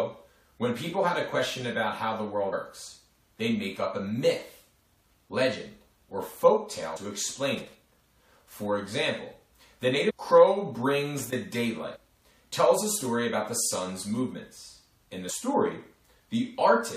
when people had a question about how the world works, they make up a myth, legend, or folk tale to explain it. For example, the Native Crow Brings the Daylight, tells a story about the sun's movements. In the story, the Arctic,